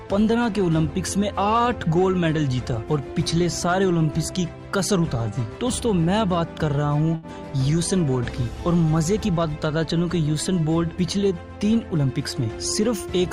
2015 के ओलंपिक्स में आठ गोल्ड मेडल जीता और पिछले सारे ओलंपिक्स की कसर उतार दी दोस्तों मैं बात कर रहा हूँ यूसन बोल्ट की और मजे की बात बताता चलूँ कि यूसन बोल्ट पिछले तीन ओलंपिक्स में सिर्फ